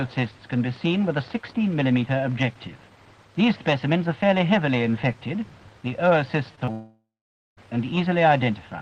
cysts can be seen with a 16 millimeter objective. These specimens are fairly heavily infected. The oocysts are and easily identified.